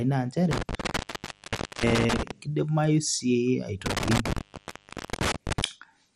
naa ncheree keidimayuu sii aitoki